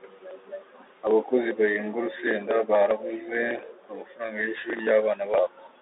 abakozi bahembwa urusenda barabuze amafr y’ishuri ry’abana babo ?